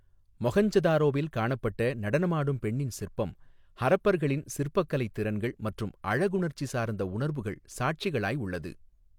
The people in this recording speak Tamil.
மொஹஞ்சதாரோவில் காணப்பட்ட நடனமாடும் பெண்ணின் சிற்பம் ஹரப்பர்களின் சிற்பக்கலை திறன்கள் மற்றும் அழகுணர்ச்சி சார்ந்த உணர்வுகள் சாட்சிகளாய் உள்ளது.